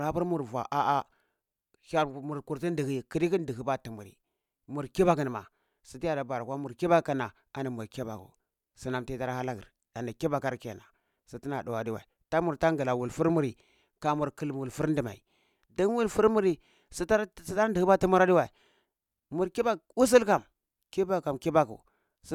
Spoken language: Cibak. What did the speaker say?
hapur mur vua ah ah hya mukurtin digyi killi kin digyiba tumuri, mur kiɓani ma su tiya da bara kwa mur kiɓakuna ani mua kiɓaku sunam tiyi ta halagir ani kibakar kenan sutina duwar adiwei, tamur tan gla wulfur muri kanur kil wulrfur ndi mai din wulfur muri, sutura sutan digiba tumur adiwa mur kibak wusul kam kibak kam kiɓaku su